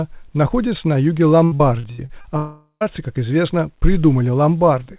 находится на юге Ломбардии, а ломбардцы, как известно, придумали ломбарды.